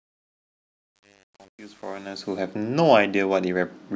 it overseas on holiday and confuse foreigners who have no idea what it